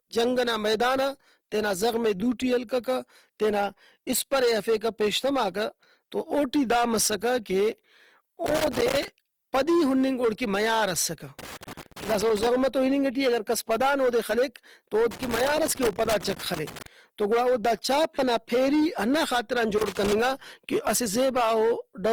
جنگ ئنا میدانا تینا زغمے دُوٹی ہلککہ تینا اِسپرئے ہرفیکہ پیشتماکہ تو اوٹی دامسکہ کہ اودے پدی ہُننگ اوڑکہ معیار اسکہ کہ داسہ او زغم تو اِننگ ٹی اے اگر کس پدان اودے خلیک تو اود کہ معیار اس کہ او پدا چک خلے تو گڑا او دا چاپ ئنا پیری ہندا خاطران جوڑ کننگا کہ اسہ زیباؤ